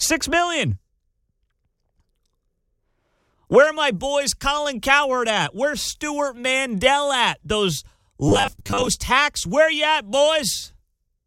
six million where are my boys Colin Cowherd at? Where's Stewart Mandel at? Those left coast hacks. Where you at, boys?